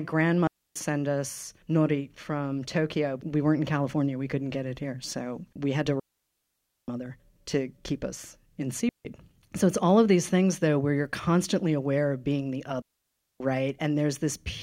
grandmother send us nori from Tokyo. We weren't in California, we couldn't get it here. So we had to grandmother to keep us in seaweed. So it's all of these things, though, where you're constantly aware of being the other, right? And there's this